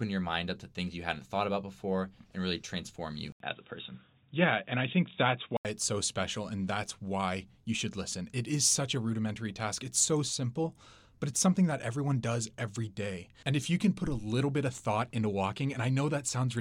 your mind up to things you hadn't thought about before and really transform you as a person. Yeah, and I think that's why it's so special and that's why you should listen. It is such a rudimentary task. It's so simple, but it's something that everyone does every day. And if you can put a little bit of thought into walking, and I know that sounds